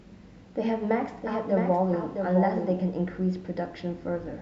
they have maxed out their volume unless they can increase production further